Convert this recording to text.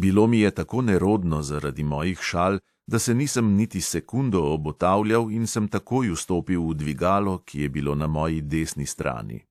Bilo mi je tako nerodno zaradi mojih šal, da se nisem niti sekundo obotavljal in sem takoj vstopil v dvigalo, ki je bilo na moji desni strani.